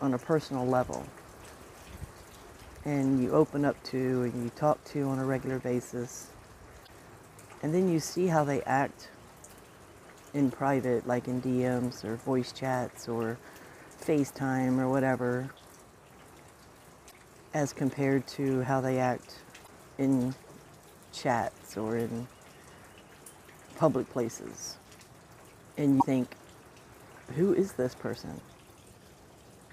on a personal level and you open up to and you talk to on a regular basis and then you see how they act in private like in DMs or voice chats or FaceTime or whatever as compared to how they act in chats or in public places and think, who is this person?